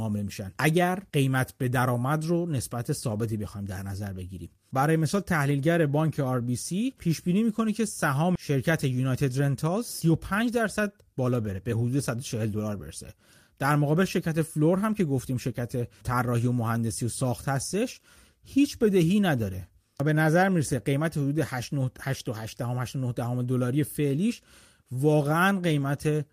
معامله میشن اگر قیمت به درآمد رو نسبت ثابتی بخوایم در نظر بگیریم برای مثال تحلیلگر بانک RBC پیش بینی میکنه که سهام شرکت یونایتد رنتال 35 درصد بالا بره به حدود 140 دلار برسه در مقابل شرکت فلور هم که گفتیم شرکت طراحی و مهندسی و ساخت هستش هیچ بدهی نداره و به نظر میرسه قیمت حدود 8.8 دلاری فعلیش واقعا قیمت